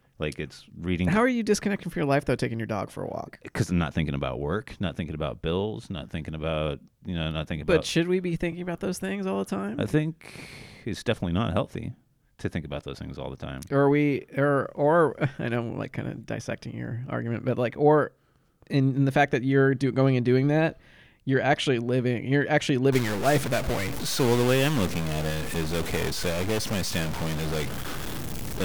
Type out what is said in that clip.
Like it's reading. How are you disconnecting from your life though? Taking your dog for a walk? Because I'm not thinking about work, not thinking about bills, not thinking about you know, not thinking. But about, should we be thinking about those things all the time? I think it's definitely not healthy to think about those things all the time. Or we, or or I know, I'm like kind of dissecting your argument, but like, or in, in the fact that you're do, going and doing that, you're actually living you're actually living your life at that point. So the way I'm looking at it is okay, so I guess my standpoint is like